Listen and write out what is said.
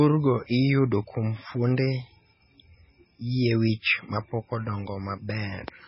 burgo iyudo kuom fuonde yie wich ma pok odongo maber